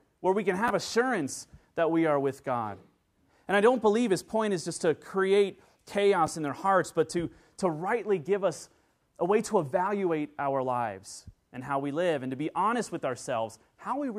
where we can have assurance that we are with God. And I don't believe his point is just to create chaos in their hearts, but to, to rightly give us a way to evaluate our lives and how we live and to be honest with ourselves. How are we